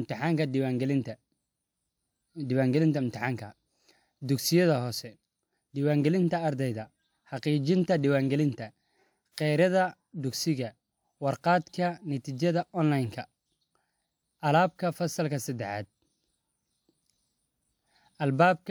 intaxanka diwan galinta imtixanka dugsiga hose alabka fasalk sadaxad